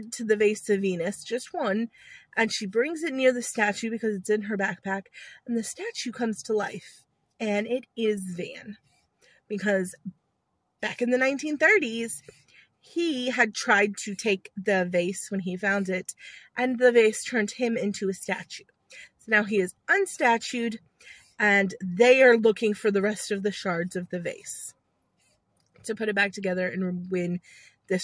to the vase of Venus, just one, and she brings it near the statue because it's in her backpack, and the statue comes to life. And it is Van. Because back in the 1930s, he had tried to take the vase when he found it, and the vase turned him into a statue. So now he is unstatued, and they are looking for the rest of the shards of the vase to put it back together and win this